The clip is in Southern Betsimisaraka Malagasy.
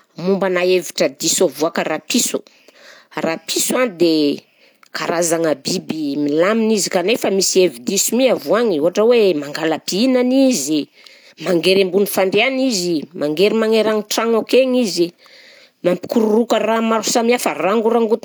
Mombanà hevitra diso avoaka rapiso, rapiso a de karazagna biby milamina izy kanefa misy hevi-diso mi avoagny ohatra hoe mangala-pihinana izy, mangery ambony fandriàna izy, mangery magneran'ny tragno akeny izy, mampikororoka raha maro samihafa rangorangotiny